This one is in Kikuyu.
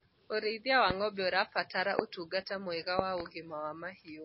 ũrĩithi wa ng'ombe ũrabatara ũtungata mwega wa ũgima wa mahiũ